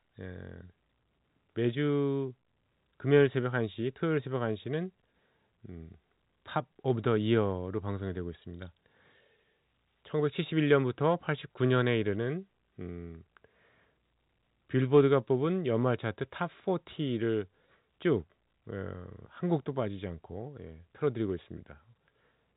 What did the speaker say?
에, 매주 금요일 새벽 1시, 토요일 새벽 1시는 음, 팝 오브 더 이어로 방송이 되고 있습니다. 1971년부터 89년에 이르는 음, 빌보드가 뽑은 연말 차트 탑 40를 쭉 어, 한국도 빠지지 않고 예, 틀어드리고 있습니다.